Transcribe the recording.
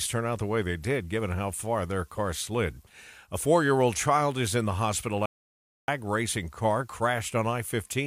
turn out the way they did, given how far their car slid. A four year old child is in the hospital drag racing car crashed on I 15.